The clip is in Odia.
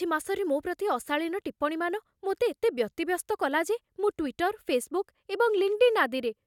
ମାସରେ ମୋ ପ୍ରତି ଅଶାଳୀନ ଟିପ୍ପଣୀମାନ ମୋତେ ଏତେ ବ୍ୟତିବ୍ୟସ୍ତ କଲା ଯେ ମୁଁ ଟ୍ୱିଟର୍, ଫେସ୍‌ବୁକ୍ ଏବଂ ଲିଙ୍କ୍‌ଡ୍ଇନ୍ ଆଦିରେ